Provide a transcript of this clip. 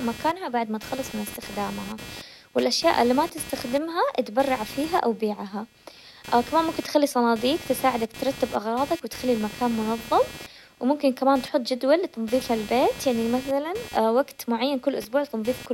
مكانها بعد ما تخلص من استخدامها، والاشياء اللي ما تستخدمها اتبرع فيها او بيعها، كمان ممكن تخلي صناديق تساعدك ترتب اغراضك وتخلي المكان منظم، وممكن كمان تحط جدول لتنظيف البيت يعني مثلا وقت معين كل اسبوع تنظيف كل